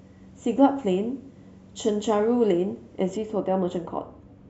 Siglap Plain Chencharu Lane and Swissotel Merchant Court